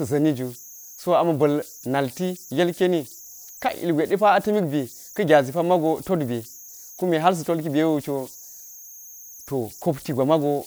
ȝa̱niwu so amma ba̱l na̱lti yilkeni, kai ilgwa̱i drepa̱ a tamikbi ka̱ gyaȝi pa̱ṉma go totbe, kume sa tolki bewucho, to koptigwa mago